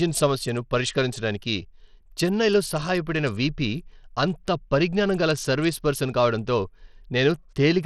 సమస్యను పరిష్కరించటానికి చెన్నైలో సహాయపడిన వీపీ అంత పరిజ్ఞానం గల సర్వీస్ పర్సన్ కావడంతో నేను తేలికగా